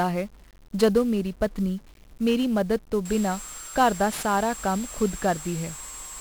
ਹੈ ਜਦੋਂ ਮੇਰੀ ਪਤਨੀ ਮੇਰੀ ਮਦਦ ਤੋਂ ਬਿਨਾਂ ਘਰ ਦਾ ਸਾਰਾ ਕੰਮ ਖੁਦ ਕਰਦੀ ਹੈ।